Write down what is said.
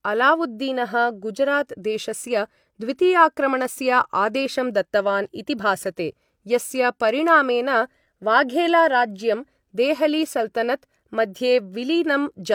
अलावुद्दीनः गुजरात् देशस्य द्वितीयाक्रमणस्य आदेशं दत्तवान् इति भासते, यस्य परिणामेन वाघेला राज्यं देहली सल्तनत् मध्ये विलीनं